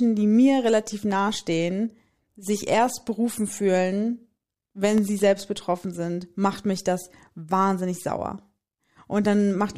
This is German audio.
die mir relativ nahestehen, sich erst berufen fühlen, wenn sie selbst betroffen sind, macht mich das wahnsinnig sauer. Und dann macht